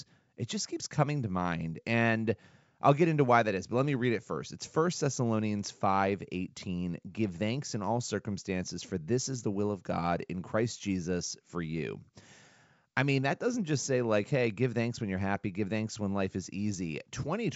it just keeps coming to mind. And I'll get into why that is, but let me read it first. It's 1 Thessalonians 5:18. Give thanks in all circumstances, for this is the will of God in Christ Jesus for you. I mean, that doesn't just say, like, hey, give thanks when you're happy, give thanks when life is easy. 2020